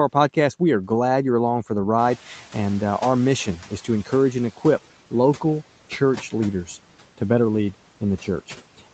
our podcast, we are glad you're along for the ride. And uh, our mission is to encourage and equip local church leaders to better lead in the church.